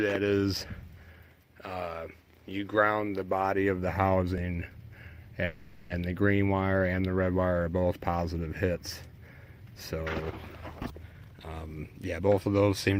that is uh, you ground the body of the housing, and the green wire and the red wire are both positive hits. So, um, yeah, both of those seem